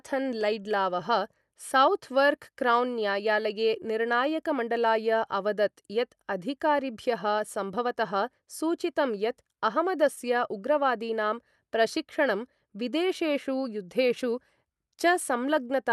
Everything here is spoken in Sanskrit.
जोनाथन् लैड्लावः साउथवर्क क्राउन न्यायालये निर्णायकमण्डलाय अवदत् यत् अधिकारिभ्यः सम्भवतः सूचितं यत् अहमदस्य उग्रवादीनां प्रशिक्षणं विदेशेषु युद्धेषु च संलग्नता